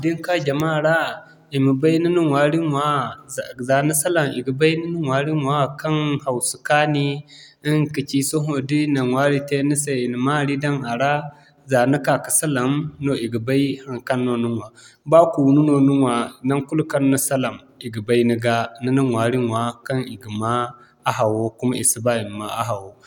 da ni ka jama ra i ma bay ni na ɲwaari ɲwa, za ni salaŋ i ma bay ni na ɲwaari ɲwa, kaŋ haw si kaani ɲga kaci sohõ da i na ɲwaari te ni se i na mari daŋ a ra za ni ka'ka salaŋ no i ga bay haŋkaŋ no ni ɲwa. Ba kuunu no ni ɲwa, naŋgu kulu kaŋ ni salaŋ i ga bay ni ga ni na ɲwaari ɲwa kaŋ i ga ma a hawo kuma i si ba i ma'ma a hawo.